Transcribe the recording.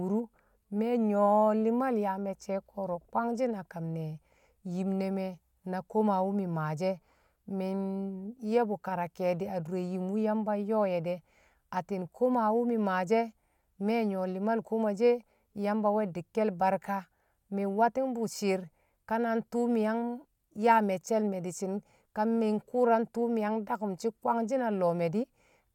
me̱ nyṵwe̱ li̱mal yaa me̱cce̱ ko̱ro̱ kwagshin a kam ne yim ne̱ me̱ na koma wṵ mi maashi̱ e̱, mi̱ nye̱bṵ kera ke̱e̱di̱ a dure yim wṵ yamba nyo̱o̱ye̱ de̱ atti̱n ko̱ma wṵ mi̱ maashi̱ e̱ me̱ nyṵwo̱ li̱mal ko̱ma she̱ yamba we̱ di̱kke̱l barka mi̱ wati̱ng bṵ shi̱i̱r kana twṵ mi̱ yang yaa me̱cce̱l me̱ di̱shi̱n ka mi̱ nkṵṵra twṵ mi̱ yang da kṵm shi̱ kwangshi̱n a lo̱o̱ me̱ di̱,